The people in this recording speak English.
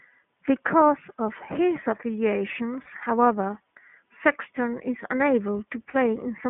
Because of his affiliations, however, Sexton is unable to play in some